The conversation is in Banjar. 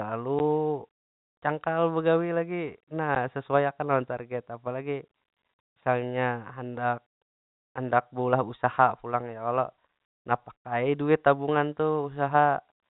telalu cangkal begawi lagi. Nah, sesuaiakan lawan target. Apa lagi misalnya handak- handak beulah usaha pulang ya kalo? Nah pakai duit tabungan tu usaha.